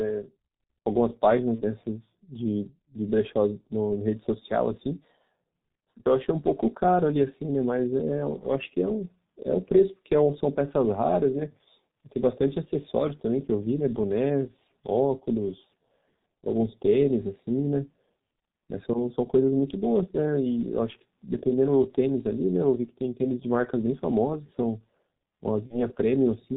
é, algumas páginas dessas de, de brechós no, na rede social assim. Só que eu achei um pouco caro ali assim, né, mas é eu acho que é o, é o preço, porque é um- são peças raras, né? Tem bastante acessórios também que eu vi, né, bonés, óculos, alguns tênis assim, né? Mas são, são coisas muito boas, né? E eu acho que dependendo do tênis ali, né? Eu vi que tem tênis de marcas bem famosas, que são uma linha premium,